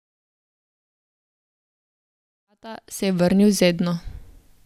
A Peter, ki je odšel odpret vrata, se je vrnil z Edno.